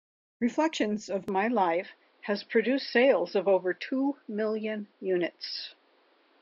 "Reflections of My Life" has produced sales of over two million units.